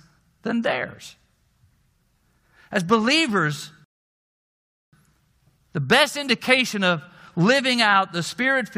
than theirs. As believers, the best indication of living out the spirit